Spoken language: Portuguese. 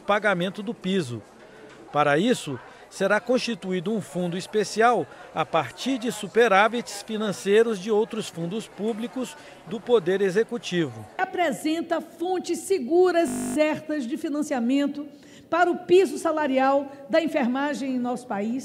pagamento do piso. Para isso, será constituído um fundo especial a partir de superávites financeiros de outros fundos públicos do Poder Executivo. Apresenta fontes seguras certas de financiamento para o piso salarial da enfermagem em nosso país.